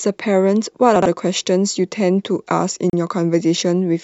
A parent what are the questions you tend to ask in your conversations with